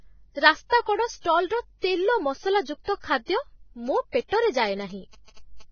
ରାସ୍ତାକଡ଼ ଷ୍ଟଲ୍‌ର ତେଲ ମସଲା ଯୁକ୍ତ ଖାଦ୍ୟ ମୋ ପେଟରେ ଯାଏନାହିଁ।